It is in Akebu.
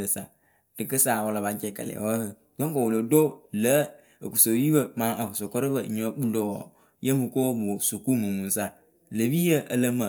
ɨŋrɨsa. Rɨkɨsa wɨ la pa cɛkɛlɛ wǝǝ, dɔŋkɨ wɨ lo ɖo lǝ̌ okosopipǝ mɨ akɔsɔkɔrʊpǝ enyipǝ kpɨlo wɔɔ, yo mɨ ko ŋ wʊ sukuumumuŋwɨsa. Lë piyǝ ǝ lǝ mǝ